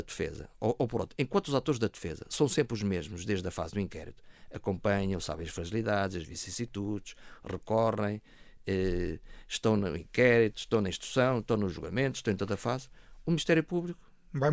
defesa, ou, ou pronto, enquanto os atores da defesa são sempre os mesmos desde a fase do inquérito, acompanham, sabem as fragilidades, as vicissitudes, recorrem, eh, estão no inquérito, estão na instrução, estão nos julgamentos, estão em toda a fase, o Ministério Público... Vai